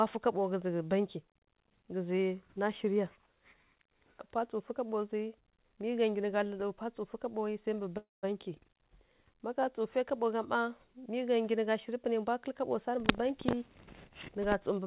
fǝ kaɓo ghǝzǝ bankyi, ghǝzǝ na shirǝ ya. Pwa tsǝ fǝ kaɓo zǝ mi gha nggyi nǝ gha dlǝdlǝɓǝ pwa tsǝw fǝ kaɓo wu sai mbǝ bankyi. Má gha tsǝw fai kaɓo gha mma, mi gha nggyi nǝ gha shirǝ panai mbwa kǝlǝ kaɓo sarǝ mbǝ bankyi. Nǝ gahtsǝw mbǝ